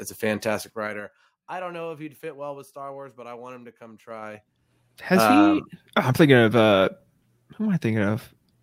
is a fantastic writer. I don't know if he'd fit well with Star Wars, but I want him to come try. Has um, he? I'm thinking of uh, who am I thinking of?